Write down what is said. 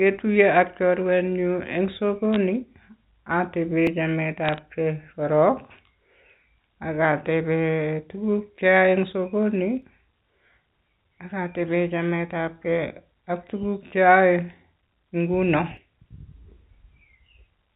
Ngetuiye ak chorwenyu eng sokoni atebe chemetab ge korok akatebe tuguuk che yoe eng sokoni ake tebee chametabge ak tuguuk cheyoe nguno.